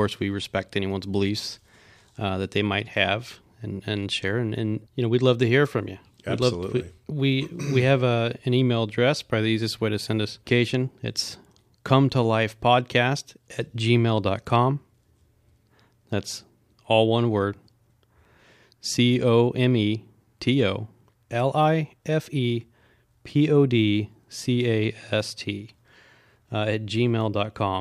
course we respect anyone's beliefs uh, that they might have and and share, and, and you know we'd love to hear from you. Absolutely. To, we we have a, an email address, probably the easiest way to send us occasion. It's come to life podcast at gmail.com. That's all one word. C O M E T O L I F E P O D C A S T uh, at gmail.com.